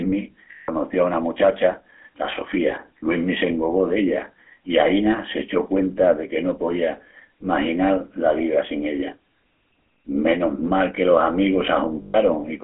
Luismi, conoció a una mochacha, la Sofía. Luismi s'engogó d'ella, i aína s'echó cuenta de que no poía maginal la vida sin ella. Menus mal que los amigus s'ajuntarun i